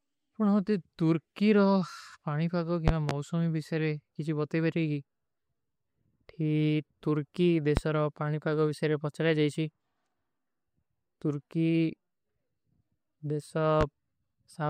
ପର ହମ ତୀ ତୁର୍କୀ ରୋ ପାଣୀ ପାଗୋ କୀମା ମୌସୋମୀ ଵିଶେରେ କୀଛୀ ବତେ ବେଟେ ଗୀ। ଥୀ ତୁର୍କୀ ଦେଶା ରୋ ପାଣୀ ପାଗୋ ଵିଶେରେ ପଚଲେ ଜାଈଶୀ। ତୁର୍କୀ ଦେଶା